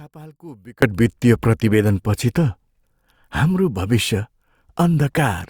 लेखापालको विकट वित्तीय प्रतिवेदनपछि त हाम्रो भविष्य अन्धकार